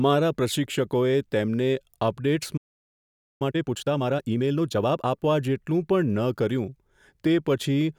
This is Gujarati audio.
મારા પ્રશિક્ષકોએ તેમને અપડેટ્સ માટે પૂછતા મારા ઈમેઈલનો જવાબ આપવા જેટલું પણ ન કર્યું તે પછી